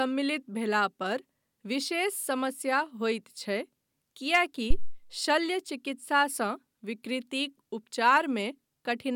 सम्मिलित भेला पर विशेष समस्या होइत छै, किएकी शल्य चिकित्सासँ विकृतिक उपचारमे कठिनाई